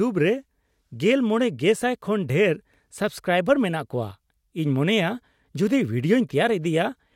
ᱨᱮ ᱕᱐,᱐᱐᱐ ᱠᱷᱚᱱ ᱰᱷᱮᱨ ᱥᱟᱵᱥᱠᱨᱟᱭᱵᱟᱨ ᱢᱮᱱᱟᱜ ᱠᱚᱣᱟ ᱾ ᱤᱧ ᱢᱚᱱᱮᱭᱟ ᱡᱩᱫᱤ ᱵᱷᱤᱰᱤᱭᱳᱧ ᱛᱮᱭᱟᱨ ᱤᱫᱤᱭᱟ,